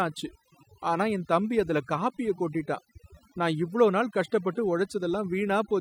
ஆச்சு. ஆனா என் தம்பி அதுல காப்பிய கொட்டிட்டான். நான் இவ்ளோ நாள் கஷ்டப்பட்டு உழைசச்சதெல்லாம் வீணா